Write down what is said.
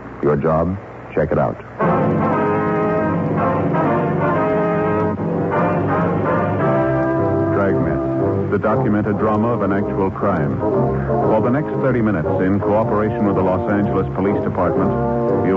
Your job? Check it out. the documented drama of an actual crime. For the next 30 minutes, in cooperation with the Los Angeles Police Department, you